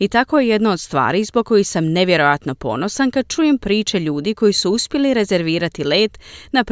I tako je jedna od stvari zbog kojih sam nevjerojatno ponosan kad čujem priče ljudi koji su uspjeli rezervirati let, na